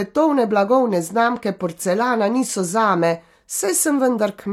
svetovne blagovne znamke porcelana niso zame, saj sem vendar